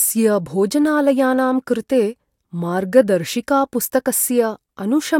भोजनालयानां कृते मार्गदर्शिकापुस्तकस्य